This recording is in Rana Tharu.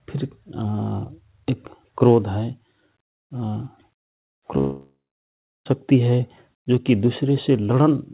फिर एक क्रोध हए । शक्ति हए जो कि दुसरे से लडन